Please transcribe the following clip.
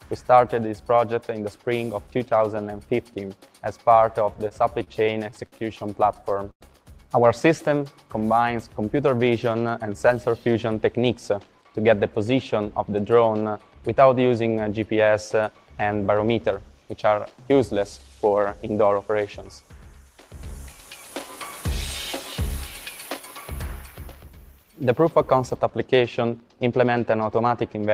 We started this project in the spring of 2015 as part of the supply chain execution platform our system combines computer vision and sensor fusion techniques to get the position of the drone without using GPS and barometer, which are useless for indoor operations. The proof of concept application implements an automatic